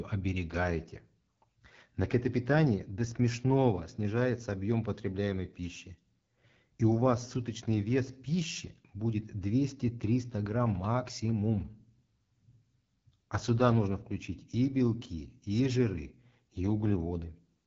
оберегаете. На кетопитании до смешного снижается объем потребляемой пищи. И у вас суточный вес пищи будет 200-300 грамм максимум. А сюда нужно включить и белки, и жиры, и углеводы.